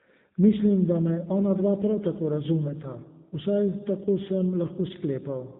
Mislim, da me onadva prav tako razumeta, vsaj tako sem lahko sklepal.